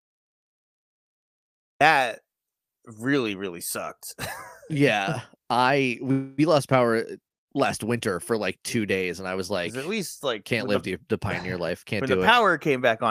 that really really sucked. yeah, I we lost power last winter for like two days, and I was like, at least like can't live the, the, the pioneer life. Can't when do the it. power came back on,